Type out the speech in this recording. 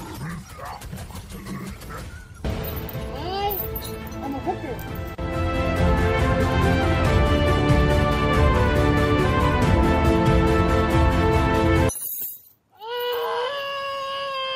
I am a hooker.